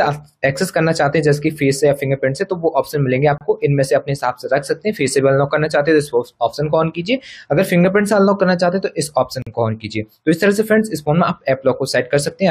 access करना चाहते हैं जैसे कि फेस से या फिंगरप्रिंट से तो वो ऑप्शन मिलेंगे आपको इनमें से अपने हिसाब से रख सकते हैं फेस से भी अनलॉक करना चाहते हैं तो इस ऑप्शन को ऑन कीजिए अगर फिंगरप्रिंट से अनलॉक करना चाहते हैं तो इस ऑप्शन को ऑन कीजिए तो इस तरह से फ्रेंड्स इस फोन में आप ऐप लॉक को सेट कर सकते हैं